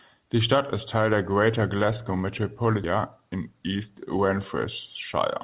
Die Stadt ist Teil der Greater Glasgow Metropolitan Area in East Renfrewshire.